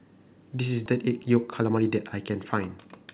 this is Salted Egg Yolk Calamari that I can find